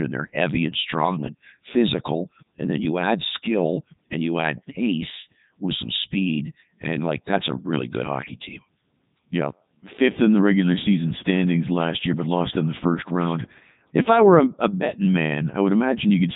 and they're heavy and strong and physical. And then you add skill and you add pace with some speed, and like that's a really good hockey team. Yeah, fifth in the regular season standings last year, but lost in the first round. If I were a, a betting man, I would imagine you could